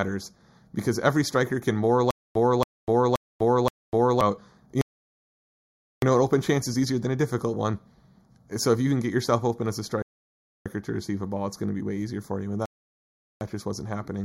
matters because every striker can more or less about you know an open chance is easier than a difficult one. So if you can get yourself open as a striker to receive a ball, it's going to be way easier for you. And that just wasn't happening.